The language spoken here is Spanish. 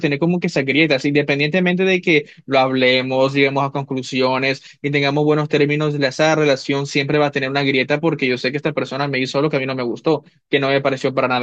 tener como que esas grietas, independientemente de que lo hablemos, lleguemos a conclusiones y tengamos buenos términos, la- esa relación siempre va a tener una grieta porque yo sé que esta persona me hizo lo que a mí no me gustó, que no me pareció para nada